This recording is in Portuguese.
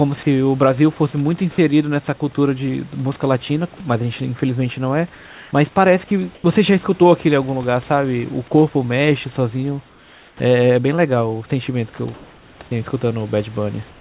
Como se o Brasil fosse muito inserido nessa cultura de música latina, mas a gente infelizmente não é. Mas parece que você já escutou aquilo em algum lugar, sabe? O corpo mexe sozinho. É, é bem legal o sentimento que eu tenho escutando o Bad Bunny.